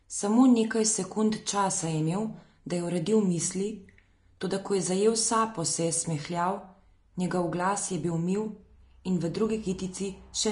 Samo nekaj sekund časa je imel, da je uredil misli, toda ko je zajel sapo, se je smehljal, njegov glas je bil mil in v drugi kitici še